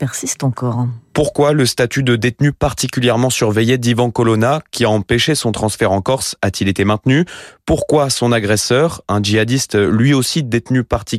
persistent encore. Pourquoi le statut de détenu particulièrement surveillé d'Ivan Colonna, qui a empêché son transfert en Corse, a-t-il été maintenu Pourquoi son agresseur, un djihadiste lui aussi détenu